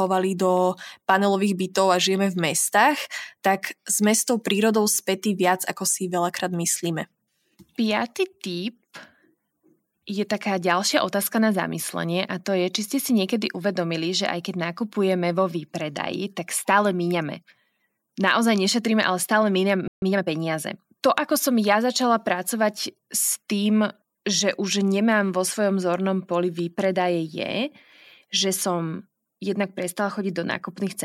do panelových bytov a žijeme v mestách, tak sme s tou prírodou spätí viac, ako si veľakrát myslíme. Piatý typ je taká ďalšia otázka na zamyslenie a to je, či ste si niekedy uvedomili, že aj keď nakupujeme vo výpredaji, tak stále míňame. Naozaj nešetríme, ale stále míňame, míňame peniaze to, ako som ja začala pracovať s tým, že už nemám vo svojom zornom poli výpredaje je, že som jednak prestala chodiť do nákupných